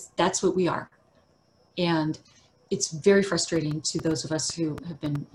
that's what we are. And it's very frustrating to those of us who have been,